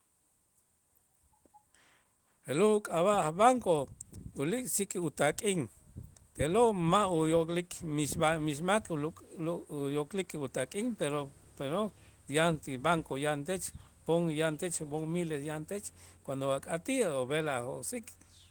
Je'lo' uk'ab'a' a' banco ulik'sik utak'in te'lo' ma' uyo'lik mixb'a mixmak uluk uyoklik utak'in, pero pero yan ti banco yantech b'oon yantech b'oon miles yantech cuando ak'atij ub'el ajok'sik